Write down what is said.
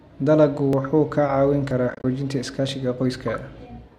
Dalaggu wuxuu kaa caawin karaa xoojinta iskaashiga qoyska.